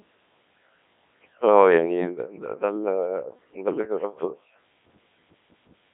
اه يعني ده ده ده اللي ده اللي جربته بس